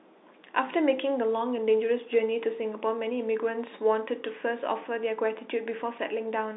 after making the long and dangerous journey to Singapore many immigrants wanted to first offer their gratitude before settling down